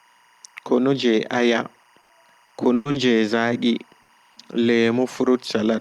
kunu jei aya kunu jei zaaqi leemu furut salad